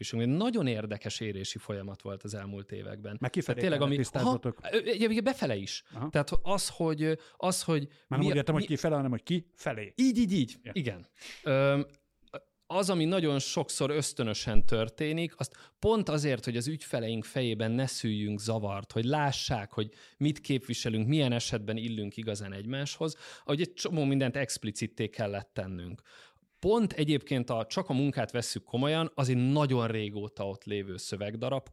képviselünk. Nagyon érdekes érési folyamat volt az elmúlt években. Meg tisztázatok. Egyébként befele is. Aha. Tehát az, hogy... Az, hogy Már nem úgy értem, mi, hogy ki fele, hanem hogy ki felé. Így, így, így. Ja. Igen. Öm, az, ami nagyon sokszor ösztönösen történik, azt pont azért, hogy az ügyfeleink fejében ne szüljünk zavart, hogy lássák, hogy mit képviselünk, milyen esetben illünk igazán egymáshoz, hogy egy csomó mindent explicitté kellett tennünk pont egyébként a csak a munkát vesszük komolyan, az egy nagyon régóta ott lévő szövegdarabka,